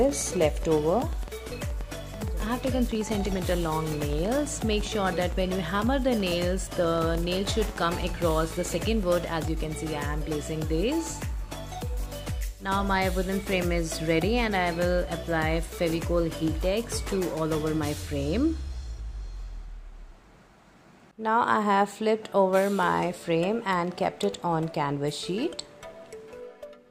this leftover I have taken 3 centimeter long nails. Make sure that when you hammer the nails, the nail should come across the second wood. as you can see I am placing these. Now my wooden frame is ready and I will apply Fevicol Heatex to all over my frame. Now I have flipped over my frame and kept it on canvas sheet.